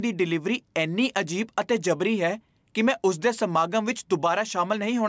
ਦੀ delivery ਇੰਨੀ ਅਜੀਬ ਅਤੇ ਜਬਰੀ ਹੈ ਕਿ ਮੈਂ ਉਸ ਦੇ ਸਮਾਗਮ ਵਿੱਚ ਦੁਬਾਰਾ ਸ਼ਾਮਲ ਨਹੀਂ ਹੋਣਾ